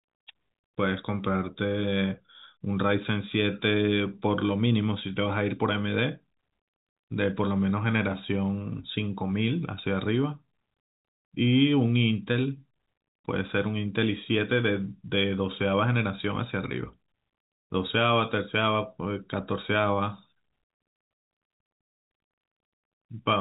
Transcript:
Puedes comprarte un Ryzen siete por lo mínimo si te vas a ir por A M D de por lo menos generación 5000 hacia arriba. Y un Intel, puede ser un Intel i siete de, de doceava generación hacia arriba. Doceava, terceava, pues, catorceava. pa-